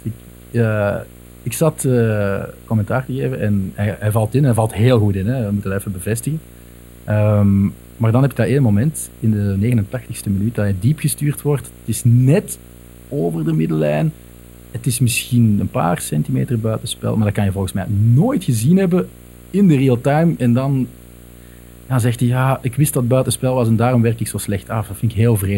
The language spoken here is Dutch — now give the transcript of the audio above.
ik zat eh, commentaar te geven en hij, hij, valt in. Hij valt heel goed in. Hè. We moeten dat even bevestigen. Ehm, maar dan heb je dat één moment in de 89ste minuut dat hij diep gestuurd wordt. Het is net over de middenlijn. Het is misschien een paar centimeter buitenspel, maar dat kan je volgens mij nooit gezien hebben in de real time. En dan ja, zegt hij, ja, ik wist dat buitenspel was en daarom werk ik zo slecht af. Dat vind ik heel vreemd.